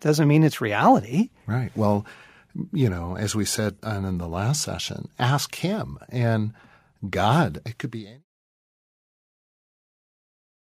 doesn't mean it's reality. Right. Well, you know, as we said in the last session, ask him. And God. It could be any number of things. Exactly. Your diet, hey,